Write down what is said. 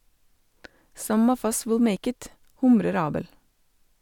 - «Some of us will make it», humrer Abel.